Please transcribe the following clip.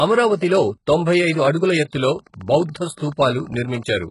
అమరావతిలో తొంభై ఐదు అడుగుల ఎత్తులో బౌద్ధ స్థూపాలు నిర్మించారు.